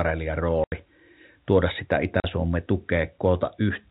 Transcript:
Karelian rooli, tuoda sitä Itä-Suomea, tukea, koota yhteen